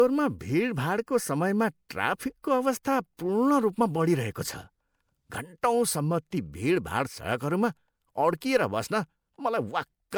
बेङ्गलोरमा भिडभाडको समयमा ट्राफिकको अवस्था पूर्ण रूपमा बडिरहेको छ। घन्टौँसम्म ती भिडभाड सडकहरूमा अड्किएर बस्न मलाई वाक्क